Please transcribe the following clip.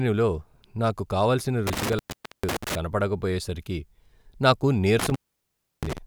మెనులో నాకు కావలిసిన కనపడకపోయేసరికి నాకు